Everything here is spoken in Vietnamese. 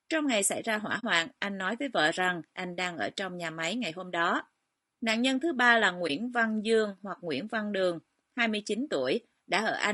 trong ngày xảy ra hỏa hoạn, anh nói với vợ rằng anh đang ở trong nhà máy ngày hôm đó. Nạn nhân thứ ba là Nguyễn Văn Dương hoặc Nguyễn Văn Đường, 29 tuổi, đã ở Anh